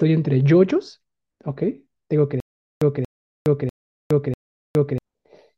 entre yoyos, ¿ok? Tengo que